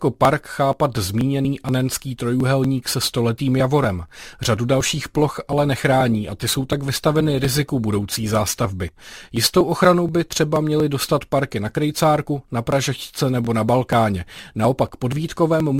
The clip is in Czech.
park chápat zmíněný anenský trojuhelník se stoletým javorem. Řadu dalších ploch ale nechrání a ty jsou tak vystaveny riziku budoucí zástavby. Jistou ochranu by třeba měly dostat parky na Krejcárku, na Pražečce nebo na Balkáně. Naopak pod Vítkovem